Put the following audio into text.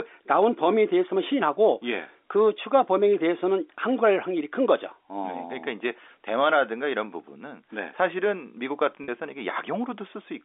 나온 범위에 대해서만 시인하고 예. 그 추가 범행에 대해서는 항거할 확률이 큰 거죠. 어. 네, 그러니까 이제 대화라든가 이런 부분은 네. 사실은 미국 같은 데서는 이게 약용으로도 쓸 수